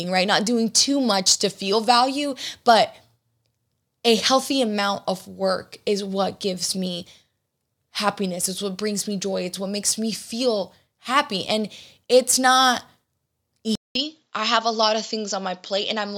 right? Not doing too much to feel value, but a healthy amount of work is what gives me happiness. It's what brings me joy. It's what makes me feel happy. And it's not easy. I have a lot of things on my plate and I'm